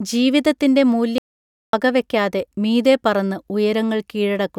ജീവിതത്തിൻറെ മൂല്യങ്ങളെ വകവെക്കാതെ മീതെ പറന്ന് ഉയരങ്ങൾ കീഴടക്കുന്നു